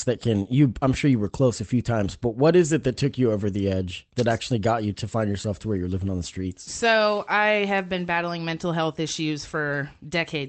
that can you I'm sure you were close a few times, but what is it that took you over the edge that actually got you to find yourself to where you're living on the streets? So, I have been battling mental health issues for decades